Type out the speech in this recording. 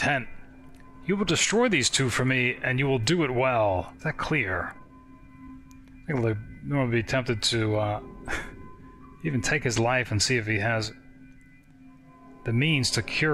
intent. You will destroy these two for me, and you will do it well. that clear? I think I'll, normally will be tempted to uh, even take his life and see if he has the means to cure